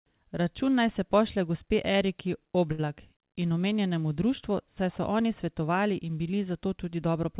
Račun naj se pošlje gospe Eriki Oblak in omenjenemu društvu, saj so oni svetovali in bili za to tudi dobro